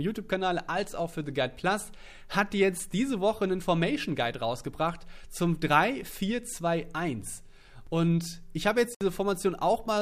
YouTube-Kanal, als auch für The Guide Plus, hat jetzt diese Woche einen Formation Guide rausgebracht zum 3-4-2-1. Und ich habe jetzt diese Formation auch mal